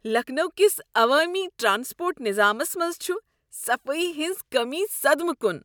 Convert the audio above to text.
لکھنو کس عوٲمی ٹرانسپورٹ نِضامس منٛز چھ صفٲیی ہنٛز کٔمی صدمہٕ كُن۔